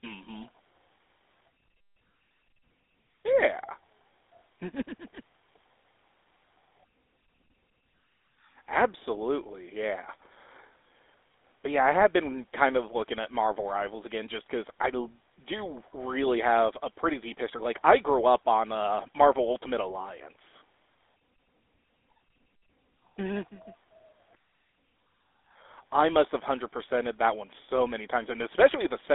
hmm Yeah. Absolutely, yeah. But yeah, I have been kind of looking at Marvel Rivals again just because I do really have a pretty deep history. Like, I grew up on uh, Marvel Ultimate Alliance. I must have 100%ed that one so many times, and especially the second